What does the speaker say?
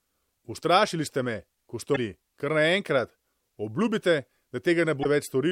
Ustrašili ste me, ko ste kar naenkrat, obljubite, da tega ne več